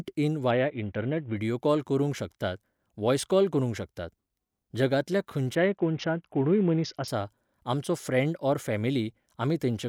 In via internet video call करुंक शकतात, voice call करुंक शकतात. जगांतल्या खंयच्याय कोनशांत कोणुय मनीस आसा, आमचो फ्रेन्ड ऑर फॅमीली, आमी तेंचे